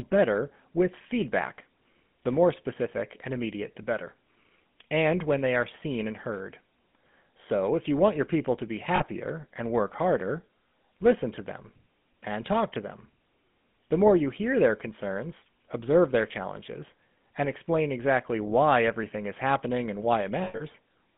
better with feedback. The more specific and immediate, the better. And when they are seen and heard. So, if you want your people to be happier and work harder, listen to them and talk to them. The more you hear their concerns, observe their challenges, and explain exactly why everything is happening and why it matters,